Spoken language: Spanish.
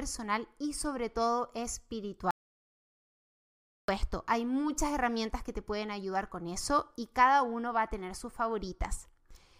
personal y sobre todo espiritual. supuesto, hay muchas herramientas que te pueden ayudar con eso y cada uno va a tener sus favoritas.